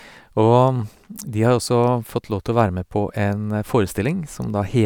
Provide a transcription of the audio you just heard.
Og de har også fått lov til å være med på en forestilling som da